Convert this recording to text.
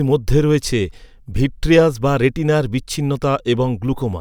মধ্যে রয়েছে ভিট্রিয়াস বা রেটিনার বিচ্ছিন্নতা এবং গ্লুকোমা।